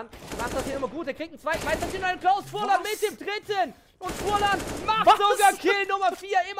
macht das hier nochmal gut. Er kriegt einen zweiten, weiß das hier noch einen Close. Furlan Was? mit dem dritten. Und Furlan macht was? sogar Kill Nummer 4 im